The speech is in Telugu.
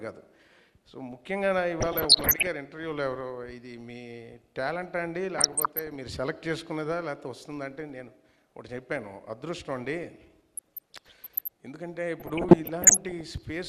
కాదు సో ముఖ్యంగా నా ఇవాళ ఒకళ్ళు అడిగారు ఇంటర్వ్యూలో ఎవరు ఇది మీ టాలెంట్ అండి లేకపోతే మీరు సెలెక్ట్ చేసుకునేదా లేకపోతే వస్తుందంటే నేను ఒకటి చెప్పాను అదృష్టం అండి ఎందుకంటే ఇప్పుడు ఇలాంటి స్పేస్